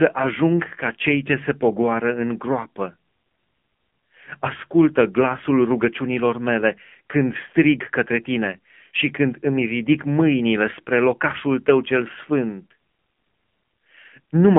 ajung ca cei ce se pogoară în groapă. Ascultă glasul rugăciunilor mele când strig către tine și când îmi ridic mâinile spre locașul tău cel sfânt nu mă